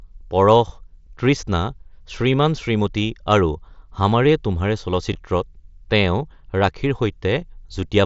পৰস, তৃষ্ণা, শ্ৰীমান শ্ৰীমতী আৰু হামাৰে তুমহাৰে চলচ্চিত্ৰত তেওঁ ৰাখীৰ সৈতে যুটীয়াভাৱে